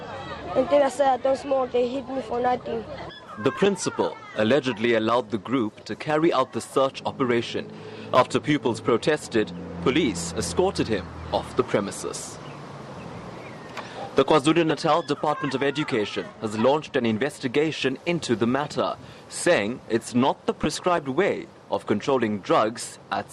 and then I said I don't smoke. They hit me for nothing. The principal allegedly allowed the group to carry out the search operation. After pupils protested, police escorted him off the premises. The KwaZulu-Natal Department of Education has launched an investigation into the matter, saying it's not the prescribed way of controlling drugs at